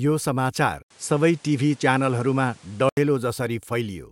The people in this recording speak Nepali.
यो समाचार सबै टिभी च्यानलहरूमा डढेलोजसरी फैलियो।